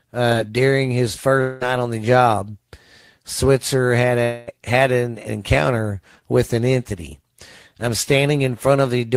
uh, during his first night on the job, Switzer had had an encounter with an entity. I'm standing in front of the